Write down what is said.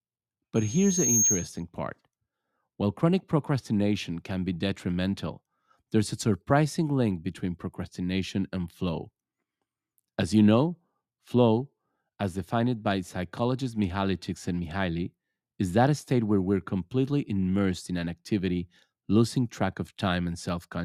But here's the interesting part while chronic procrastination can be detrimental, there's a surprising link between procrastination and flow. As you know, flow as defined by psychologists Mihaly Csikszentmihalyi, is that a state where we're completely immersed in an activity, losing track of time and self